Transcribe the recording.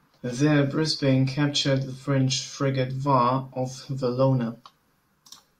There Brisbane captured the French frigate "Var" off Valona.